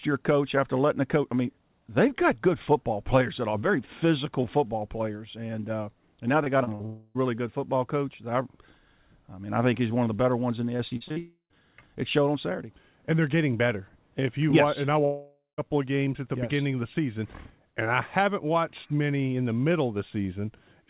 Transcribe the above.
year coach, after letting a coach, I mean, they've got good football players that are very physical football players, and uh, and now they got him a really good football coach. I, I mean, I think he's one of the better ones in the SEC, it showed on Saturday. And they're getting better. If you yes. and I couple of games at the yes. beginning of the season, and I haven't watched many in the middle of the season.